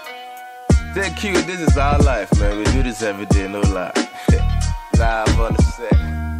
Thank you. this is our life man, we do this every day, no lie Live on the